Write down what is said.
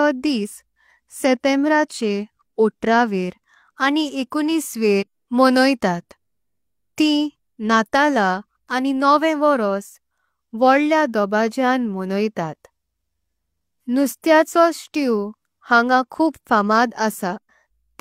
दिस सेप्तेंबरचे ओत्रवेणी आनी एकोंनिसावेणी मोणयोतात तीं नातळ आनी नवे वर्स व्होड्डलें धोपाज्याच यादिबाजार मोणयोतात नुस्तेचो स्ट्यू। हांगा खूब फामद आसा